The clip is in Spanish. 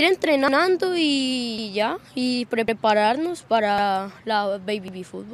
entrenando y ya, y prepararnos para la baby fútbol.